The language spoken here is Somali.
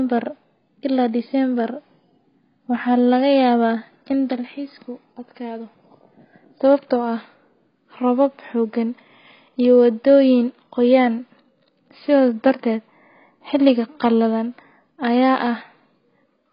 ilaa Diseembar, waxaa laga yaabaa in dalxiisku adkaado sababtoo ah roobab xooggan iyo waddooyin qoyan. Sidaas darteed, xilliga qallalan ayaa ah